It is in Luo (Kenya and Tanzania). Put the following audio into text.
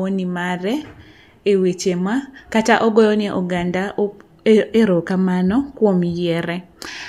maoni mare e weche ma kata ogoyo ne oganda erokamano kuom yiere.